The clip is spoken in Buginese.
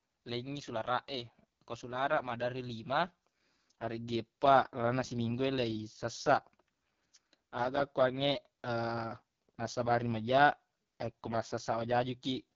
lengngi sularaq e ko sularaq maderri lima areggi eppa lalenna siminggu e leisessaq aga kuangnge nassabari maja akko massessaq wajaju kiq